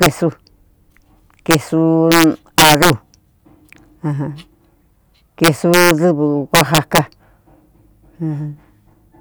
quesu quesu aru ajan quesu duvu oaxaca.